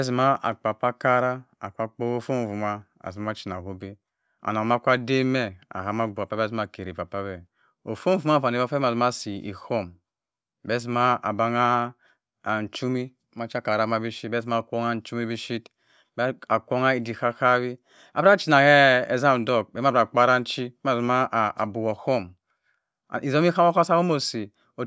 etina akpar pah akara akwo kpowo fumfuma asima chenna hoghe anangh mah kwa geh ane mah kwa adibe meh ahama aghuaha pah beh atima akeri pah beh, afon fuma fah emima atima asi ekom beh tima abangh beh tima ntwemi akara mma bi ship bhe mma atimi ntwe bi shit akong ha edik hahawi abara chena heh esando beh boro aparen chi beh ma abuwo okum esang he hap hap dah onemo usi